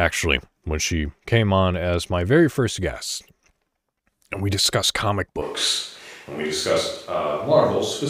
actually, when she came on as my very first guest and we discussed comic books and we discussed uh, Marvel